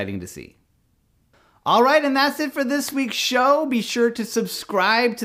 to see. All right, and that's it for this week's show. Be sure to subscribe to